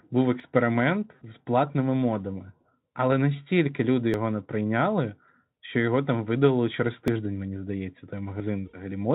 був експеримент з платними модами. Але настільки люди його не прийняли, що його там видали через тиждень, мені здається, той магазин взагалі